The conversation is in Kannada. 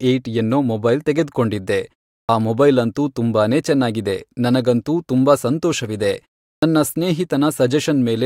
ಏಯ್ಟ್ ಎನ್ನೋ ಮೊಬೈಲ್ ತೆಗೆದ್ಕೊಂಡಿದ್ದೆ ಆ ಮೊಬೈಲಂತು ತುಂಬಾನೇ ಚೆನ್ನಾಗಿದೆ ನನಗಂತೂ ತುಂಬ ಸಂತೋಷವಿದೆ ನನ್ನ ಸ್ನೇಹಿತನ ಸಜೆಶನ್ ಮೇಲೆ